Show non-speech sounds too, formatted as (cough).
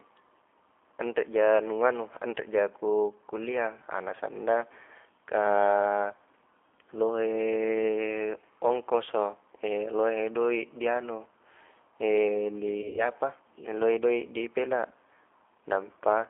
(hesitation) anreja ku nganu anreja ku kuliah alasanna, ka lohe ongkoso, (hesitation) lohe doik di anu, (hesitation) di apa (hesitation) lohe doik di pela, nampa